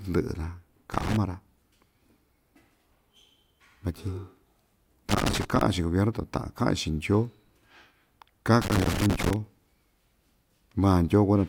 tandɨ'ɨ ta ka'an maa‑ra vatyi ta'an‑chi ka'an‑chi chi gobiernu ta ta'an ka'an‑chi chi'in ndyoo kakan‑yo nuu ndyoo maa ndyoo kuanatu'un